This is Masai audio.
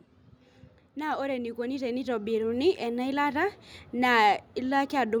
naa ore enikoni tenitobiruni ena ilata naa ilo ake adumu